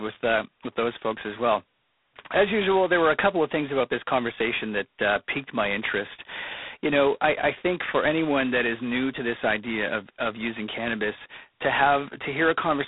with, uh, with those folks as well. As usual, there were a couple of things about this conversation that uh, piqued my interest. You know, I, I, think for anyone that is new to this idea of, of using cannabis, to have to hear a